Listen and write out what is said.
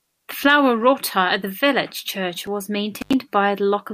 The flower rota at the village church was maintained by the local